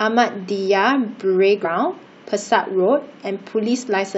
Ahmadiyya Burial Ground Pesek Road and Police